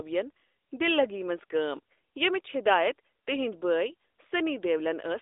بابیَن دل لگی منٛز کٲم ییمچ ہدایت تہنٛدۍ بٲیۍ سنٛی دیولَن ٲسۍ